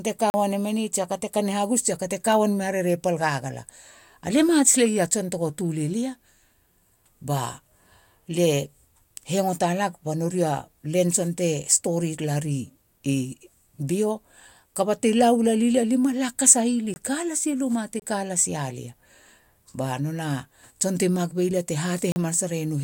te ka uaname ni tsi a ka te ka uanama i hagus tsi a ka te ka uanama i harerehi tsi pal gagala. Alia ema atei silegi a tson tego tule lia. Ba lie hengo talag ba u len tson te stori talari bio. Kaba ti la ualali li, ali ma lakasai. Ali ka lasi luma ti kaia lia. Ba nonei a tson ti mak bei lia te hatei hamanasa rena u